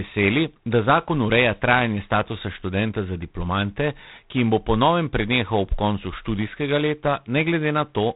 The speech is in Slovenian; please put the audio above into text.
veseli, da zakon ureja trajanje statusa študenta za diplomante, ki jim bo po novem prenehal ob koncu študijskega leta, ne glede na to,